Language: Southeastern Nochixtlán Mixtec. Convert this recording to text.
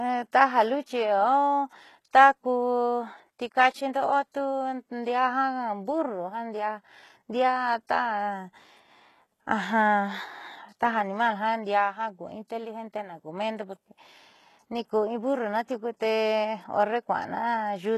taja luchi o taaku tii kaachindo o tu ndiaá ja burru jiaa ndiaa taja animal ndiaa ku inteligente na k eendo nikoo in burruna tiuku te horre kua'ana